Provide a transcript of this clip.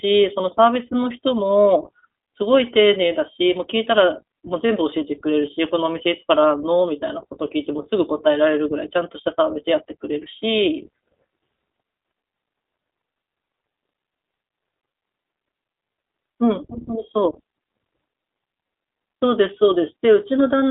し、そのサービスの人もすごい丁寧だし、もう聞いたらもう全部教えてくれるし、このお店いつからあんのみたいなこと聞いてもすぐ答えられるぐらいちゃんとしたサービスやってくれるし、うん、本当にそう。そうです、そうです。で、うちの旦